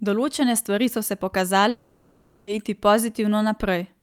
Določene stvari so se pokazale iti pozitivno naprej.